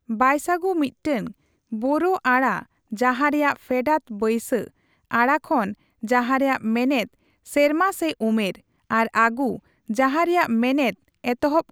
ᱵᱟᱭᱥᱟᱜᱩ ᱢᱤᱫᱴᱟᱝ ᱵᱳᱨᱳ ᱟᱹᱲᱟ ᱡᱟᱦᱟᱸ ᱨᱮᱭᱟᱜ ᱯᱷᱮᱰᱟᱛ ᱵᱟᱭᱥᱟ, ᱟᱹᱲᱟ ᱠᱷᱚᱱ, ᱡᱟᱦᱟᱸ ᱨᱮᱭᱟᱜ ᱢᱮᱱᱮᱫ ᱥᱮᱨᱢᱟ ᱥᱮ ᱩᱢᱮᱨ, ᱟᱨ ᱟᱜᱩ, ᱡᱟᱦᱟᱸ ᱨᱮᱭᱟᱜ ᱢᱮᱱᱮᱫ ᱮᱛᱚᱦᱚᱵᱽ